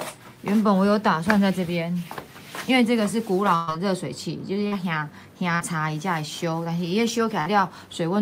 原本我有打算在这边，因为这个是古老的热水器，就是要掀掀茶一下来修，但是一要修起来了，水温